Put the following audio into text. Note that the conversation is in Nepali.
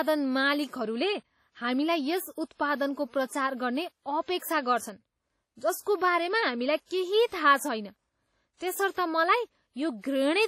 मालिकहरूले हामीलाई यस उत्पादनको प्रचार गर्ने अपेक्षा गर्छन् जसको बारेमा हामीलाई केही थाहा छैन त्यसर्थ मलाई यो घृणित